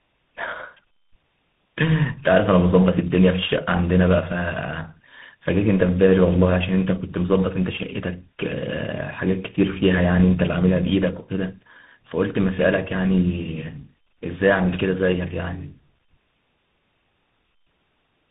انت عارف انا بظبط الدنيا في الشقة عندنا بقى ف فجيت انت في بالي والله عشان انت كنت مظبط انت شقتك آه، حاجات كتير فيها يعني انت اللي عاملها بايدك وكده فقلت ما اسألك يعني ازاي اعمل كده زيك يعني